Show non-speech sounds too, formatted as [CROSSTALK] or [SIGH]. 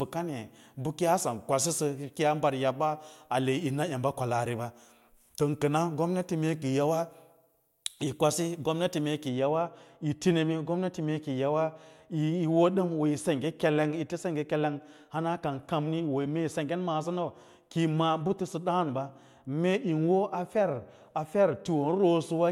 bəkan hě bə kiyaa san kwasisə u kiyaa mbar yabba ale yi na emba kwalaariɓa, ən kəna gomnati mee kiyi yawa [NOISE] yi kwasi, mee kiyi yawa yi tineme, gomnati mee kiyi yawa yi wo ɗəm wo yi sengge kellenggə, yi tə sengge kelleknggə hana kan kamni mee yi wo ya senggen maa so nəu kiyì maa bətəsə dǎǎba, mee yi wo a fer tiqon rosəwa